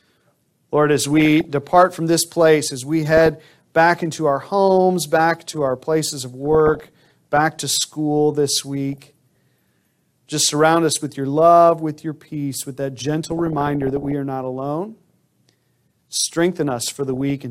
Lord, as we depart from this place, as we head back into our homes, back to our places of work, back to school this week, just surround us with your love, with your peace, with that gentle reminder that we are not alone. Strengthen us for the week